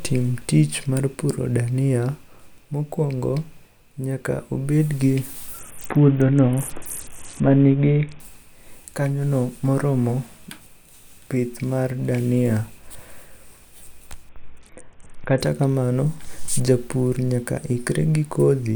otim tich mar puro dania, mokwongo nyaka obedgi puodhono mangi kanyono moromo pith mar dania. Kata kamano, japur nyaka ikre gi kodhi